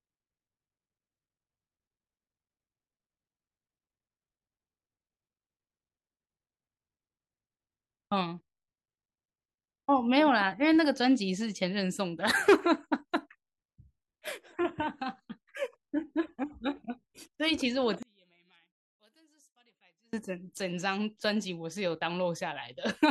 嗯，哦，没有啦，因为那个专辑是前任送的，所以其实我自己也没买，我但是 Spotify 就是整整张专辑我是有 download 下来的，